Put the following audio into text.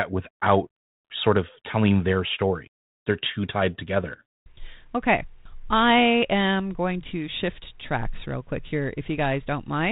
that without sort of telling their story. They're too tied together. Okay. I am going to shift tracks real quick here, if you guys don't